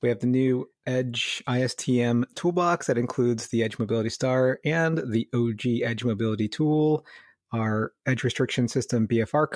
we have the new edge istm toolbox that includes the edge mobility star and the og edge mobility tool our edge restriction system bfr